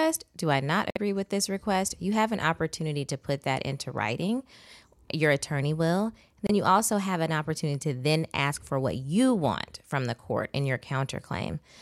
Do I not agree with this request? You have an opportunity to put that into writing your attorney will. Then you also have an opportunity to then ask for what you want from the court in your counterclaim.